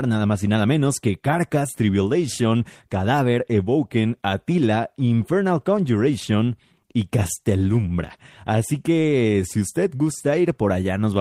nada más y nada menos que Carcass, Tribulation, Cadáver, Evoken, Attila, Infernal Conjuration, y Castelumbra. Así que si usted gusta ir por allá, nos